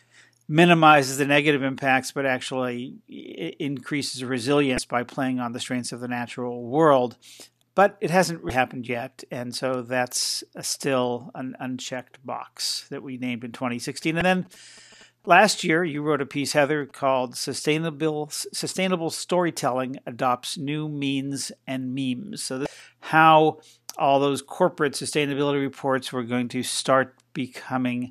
minimizes the negative impacts, but actually increases resilience by playing on the strengths of the natural world. But it hasn't happened yet. And so that's still an unchecked box that we named in 2016. And then last year, you wrote a piece, Heather, called Sustainable, Sustainable Storytelling Adopts New Means and Memes. So this how all those corporate sustainability reports were going to start becoming